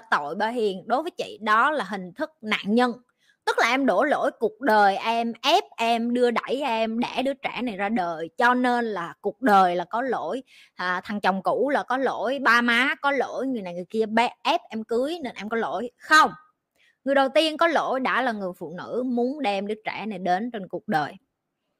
tội bà hiền đối với chị đó là hình thức nạn nhân tức là em đổ lỗi cuộc đời em ép em đưa đẩy em đẻ đứa trẻ này ra đời cho nên là cuộc đời là có lỗi à, thằng chồng cũ là có lỗi ba má có lỗi người này người kia ép em cưới nên em có lỗi không người đầu tiên có lỗi đã là người phụ nữ muốn đem đứa trẻ này đến trên cuộc đời